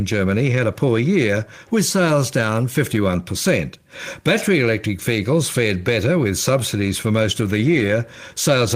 Germany had a poor year, with sales down 51%. Battery electric vehicles fared better with subsidies for most of the year, sales